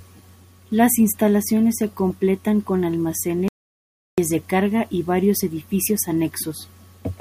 Las instalaciones se completan con almacenes, muelles de carga, y varios edificios anexos.